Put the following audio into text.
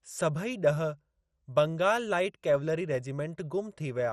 सभई ॾह Bengal light cavalry regiment गुम थी विया।